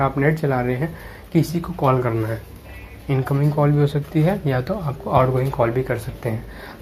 पे आप नेट चला रहे हैं किसी को कॉल करना है इनकमिंग कॉल भी हो सकती है या तो आपको आउट गोइंग कॉल भी कर सकते हैं